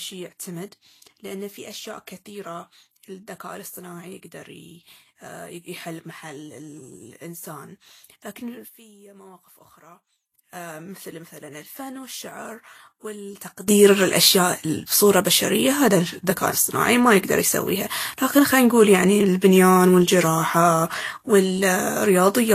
الشي يعتمد. لأن في أشياء كثيرة الذكاء الاصطناعي يقدر يحل محل الإنسان. لكن في مواقف أخرى أمم مثل مثلاً الفن والشعر وتقدير الأشياء بصورة بشرية هذا الذكاء الاصطناعي ما يقدر يسويها. لكن خنقول يعني البنيان والجراحة والرياضيات